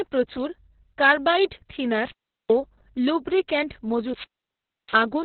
প্রচুর carbide thinner lubricant মজুত আগুন